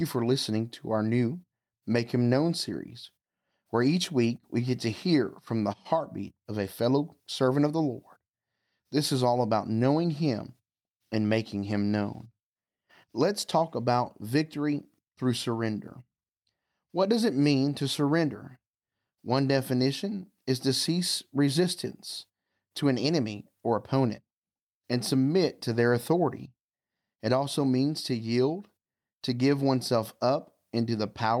you for listening to our new Make Him Known series, where each week we get to hear from the heartbeat of a fellow servant of the Lord. This is all about knowing Him and making Him known. Let's talk about victory through surrender. What does it mean to surrender? One definition is to cease resistance to an enemy or opponent and submit to their authority. It also means to yield, to give oneself up into the power